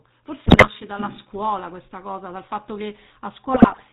Forse nasce dalla Sì. scuola questa cosa, dal fatto che a scuola